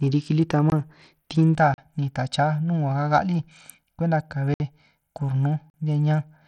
ni riki lí ta man tinta ni ta chaa nnún 'ngo kaka' lí kwenta ka'be kurununj riñan ñanj,